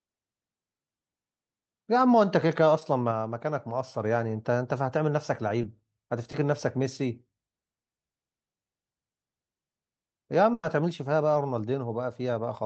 يا عم هو انت كده كده اصلا ما- مكانك مقصر يعني انت انت هتعمل نفسك لعيب هتفتكر نفسك ميسي يا عم ما هتعملش فيها بقى رونالدينهو بقى فيها بقى